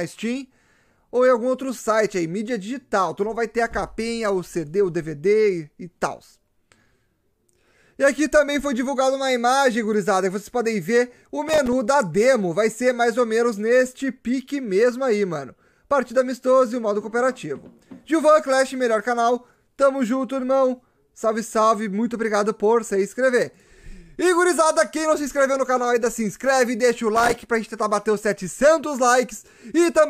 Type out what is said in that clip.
Steam ou em algum outro site aí, mídia digital. Tu não vai ter a capinha, o CD, o DVD e, e tal. E aqui também foi divulgada uma imagem, gurizada, que vocês podem ver o menu da demo. Vai ser mais ou menos neste pique mesmo aí, mano. Partida amistosa e o modo cooperativo. Gilvan Clash, melhor canal. Tamo junto, irmão. Salve, salve. Muito obrigado por se inscrever. E gurizada, quem não se inscreveu no canal ainda se inscreve, deixa o like pra gente tentar bater os 700 likes. E também